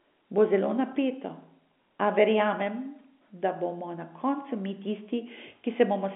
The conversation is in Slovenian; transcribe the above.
Bo zelo napeto, a verjamem, da bomo na koncu mi tisti, ki se bomo